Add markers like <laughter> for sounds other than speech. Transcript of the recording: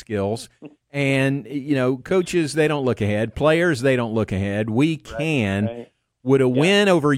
skills. <laughs> and, you know, coaches, they don't look ahead. Players, they don't look ahead. We can. Right, right. Would a yeah. win over